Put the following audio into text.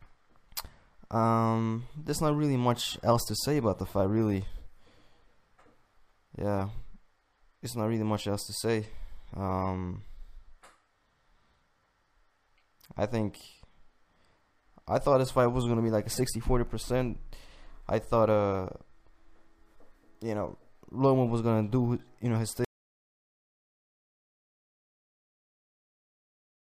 um, there's not really much else to say about the fight, really. Yeah, it's not really much else to say. Um, I think I thought this fight was gonna be like a 60-40 percent. I thought uh you know Loma was gonna do you know his thing